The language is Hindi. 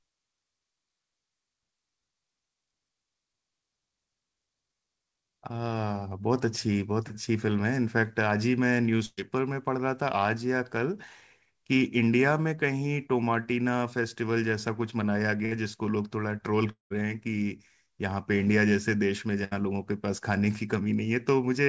आ, बहुत अच्छी बहुत अच्छी फिल्म है इनफैक्ट आज ही मैं न्यूज़पेपर में पढ़ रहा था आज या कल कि इंडिया में कहीं टोमाटिना फेस्टिवल जैसा कुछ मनाया गया जिसको लोग थोड़ा ट्रोल रहे हैं कि यहाँ पे इंडिया जैसे देश में जहाँ लोगों के पास खाने की कमी नहीं है तो मुझे